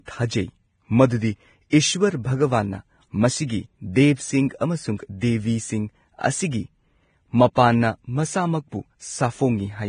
ꯊꯥꯖꯩ ꯃꯗꯨꯗꯤ ꯏꯁ꯭ꯋꯔ ꯚꯒꯕꯥꯟꯅ ꯃꯁꯤꯒꯤ ꯗꯦꯕꯁꯤꯡ ꯑꯃꯁꯨꯡ ꯗꯦꯕꯤꯁꯤꯡ ꯑꯁꯤꯒꯤ ꯃꯄꯥꯟꯅ ꯃꯁꯥꯃꯛꯄꯨ ꯁꯥꯐꯣꯡꯏ ꯍꯥꯏꯅ꯫